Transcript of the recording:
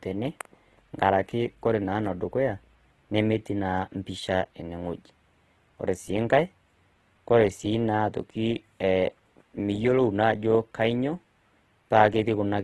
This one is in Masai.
tene, enkaraki ore ene dukuya, nemetii naa emisha ene wueji, Ore sii enkai, naa miyiolou naa ajo kainyoo pee etii kuna